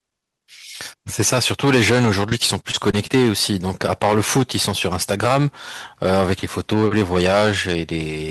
C'est ça, surtout les jeunes aujourd'hui qui sont plus connectés aussi. Donc, à part le foot, ils sont sur Instagram euh, avec les photos, les voyages et les,